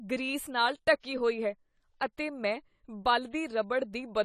grease ਨਾਲ ਢੱਕੀ ਹੋਈ ਹੈ ਅਤੇ ਮੈਂ ਬਲਦੀ ਰਬੜ ਦੀ